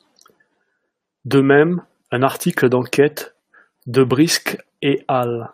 De même, un article d'enquête de Briske et al.